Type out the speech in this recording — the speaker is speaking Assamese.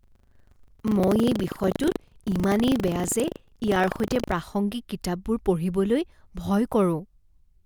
মই এই বিষয়টোত ইমানেই বেয়া যে ইয়াৰ সৈতে প্ৰাসংগিক কিতাপবোৰ পঢ়িবলৈ ভয় কৰোঁ।